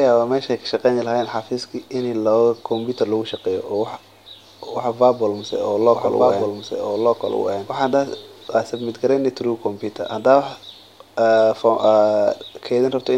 meeshan joogo waa dad sait